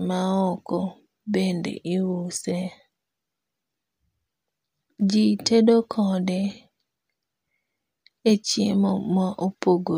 maoko bende iuse . Ji tedo kode e chiemo ma opogore